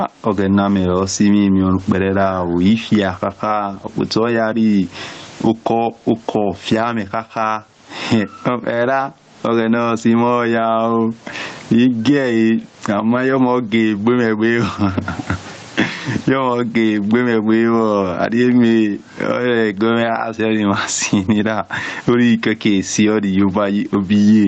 Oghenameh losimimehohukpelela oh ififakhakha opotso oya ruko fiame khakha onukpelela oghena losi mimhoya egieh eh ama iyoma hudegbeme gbe igomadegbemegbewor lali iyoma hugueme mehase oni machine la hilikue ke scorli yebige